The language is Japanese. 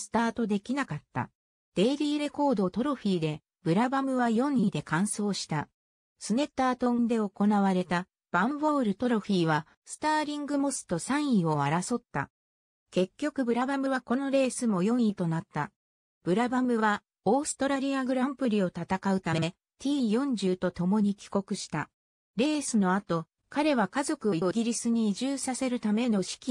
スタートできなかった。デイリーレコードトロフィーで、ブラバムは4位で完走した。スネッタートンで行われたバンボールトロフィーはスターリングモスと3位を争った。結局ブラバムはこのレースも4位となった。ブラバムはオーストラリアグランプリを戦うため T40 と共に帰国した。レースの後、彼は家族をイギリスに移住させるための資